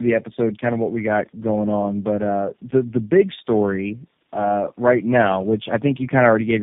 the episode, kind of what we got going on, but uh, the the big story uh, right now, which I think you kind of already gave